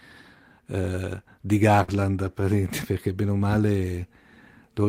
eh, Garland, perché bene o male